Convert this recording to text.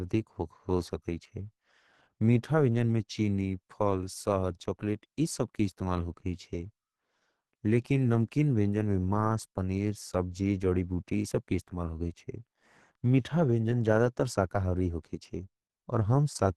मी लेकिन नमकिन वेंजन में मास, पनेर, सबजी, ज़ोड़ी, बूती। सबकी इस्तुमाल होगे चे मीठा वेंजन ज़्यादा तर साकहारी होगे चे और हम